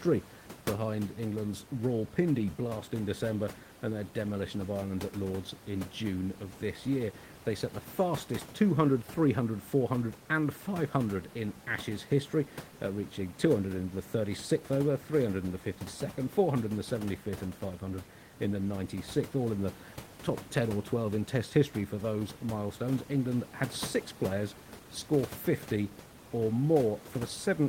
behind England's Rawalpindi blast in December and their demolition of Ireland at Lords in June of this year. They set the fastest 200, 300, 400, and 500 in Ashes history, uh, reaching 200 in the 36th over, 300 in the 52nd, 400 in the 75th, and 500 in the 96th, all in the top 10 or 12 in Test history for those milestones. England had six players score 50 or more for the seventh